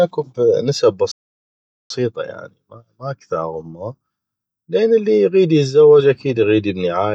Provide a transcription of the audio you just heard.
اكو بنسب بسيطه يعني ما كثيغ همه يعني اللي يغيد يتزوج اكيد يغيد يبني عائلة